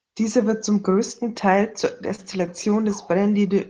Dieser wird zum größten Teil zur Destillation des Brandy de